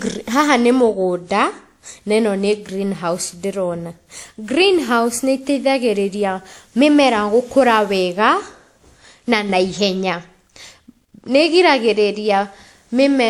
haha nĩ mũgũnda na ĩno nĩ greenhouse ndĩrona. Greenhouse nĩ ĩteithagĩrĩria mĩmera gũkũra wega na naihenya. Nĩgĩragĩrĩria